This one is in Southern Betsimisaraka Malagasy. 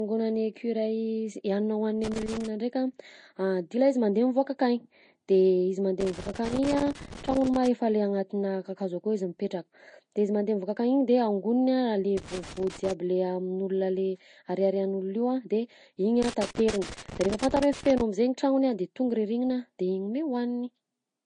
anangonan'ny écureuils s- i hanina hohaniny amy rirignina ndraika: dila izy mandeha mivoaka akagny, de izy mandeha mivoaka akagny igny a tragnony ma efa le agnatinà kakazo akao izy mipetraka, de izy mandeha mivoaka akagny igny de angoniny a le voavoa jiaby le amin'olona le ariarian'olona io a de igny a tateriny, de rehefa fantany hoe feno am'zay ny tragnony a de tonga rirignina de igny mi hohaniny.